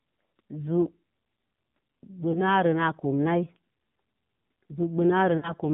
na komnai, zu bnarei